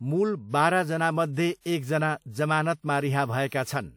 मूल बाह्रजनामध्ये एकजना जमानतमा रिहा भएका छन्।